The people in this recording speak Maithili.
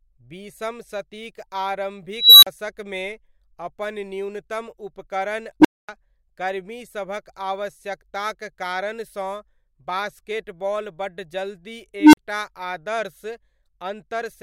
बीसम शतीक आरम्भिक दशकमे, अपन न्यूनतम उपकरण कर्मीसभक आवश्यकताक कारणसँ बास्केटबॉल बड्ड जल्दी टा आदर्श अन्तर